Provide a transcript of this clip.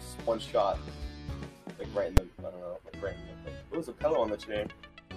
just one shot. Like right in the, I don't know, like right in the thing. There was a pillow on the chair.